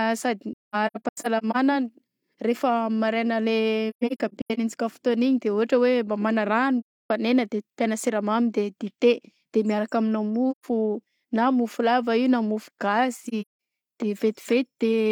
sady ara-pahasalamana rehefa maraina le maika be anenjika fotoagna de ôhatra hoe mamagna rano afagnena de tina siramamy de dité miaraka aminà mofo na mofo lava igny na mofo gasy de vetivety de